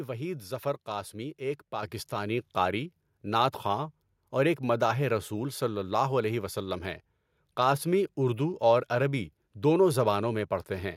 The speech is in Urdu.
وحید ظفر قاسمی ایک پاکستانی قاری، نعت خواں، اور ایک مداحِ رسول صلی اللہ علیہ وسلم ہیں۔ قاسمی اردو اور عربی دونوں زبانوں میں پڑھتے ہیں۔